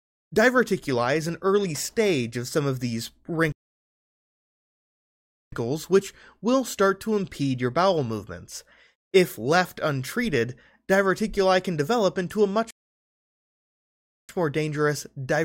Diverticuli is an early stage of some of these wrinkles, which will start to impede your bowel movements. If left untreated, diverticuli can develop into a much more dangerous